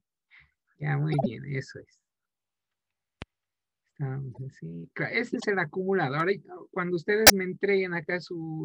ya, muy bien, eso es. Estamos así. Este es el acumulador. Ahora, cuando ustedes me entreguen acá sus